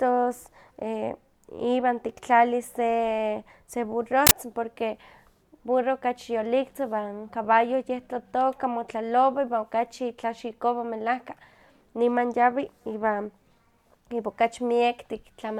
tikihtos iwan tiktlalis se se burrohtzin porque burroh okachi yoliktzin iwan caballo yeh totoka motlalowa iwan okachi tlaxikowa melahka, niman yawi iwan iwan okachi miek